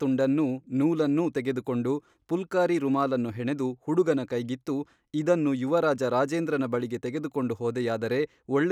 ತುಂಡನ್ನೂ ನೂಲನ್ನೂ ತೆಗೆದುಕೊಂಡು ಪುಲ್ಕಾರೀ ರುಮಾಲನ್ನು ಹೆಣೆದು ಹುಡುಗನ ಕೈಗಿತ್ತು ಇದನ್ನು ಯುವರಾಜ ರಾಜೇಂದ್ರನ ಬಳಿಗೆ ತೆಗೆದು ಕೊಂಡು ಹೋದೆಯಾದರೆ